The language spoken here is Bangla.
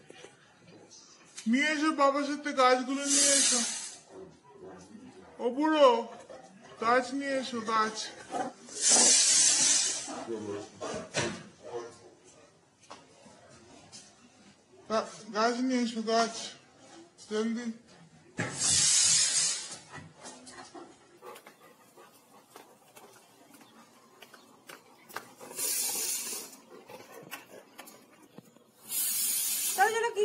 নিয়ে এসো বাবার সাথে গাছগুলো নিয়ে এসো ও বুড়ো গাছ নিয়ে এসো গাছ গাছ নিয়ে এসো গাছ জলদি কি